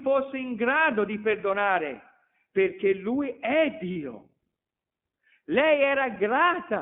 fosse in grado di perdonare perché Lui è Dio. Lei era grata